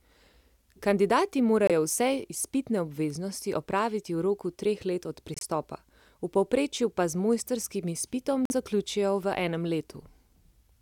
Kandidati morajo vse izpitne obveznosti opraviti v roku treh let od pristopa, v povprečju pa z mojstrskim izpitom zaključijo v enem letu.